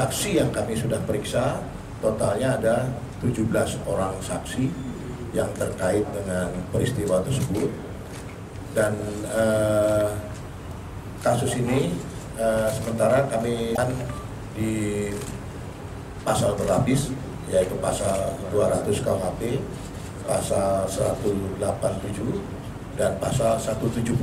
Saksi yang kami sudah periksa, totalnya ada 17 orang saksi yang terkait dengan peristiwa tersebut dan eh, kasus ini eh, sementara kami kenakan di pasal berlapis yaitu pasal 200 KUHP, pasal 187 dan pasal 170.